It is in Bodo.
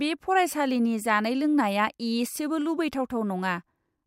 बे फरायसालिनि जानाय लोंनाया इसेबो लुबैथावथाव नङा,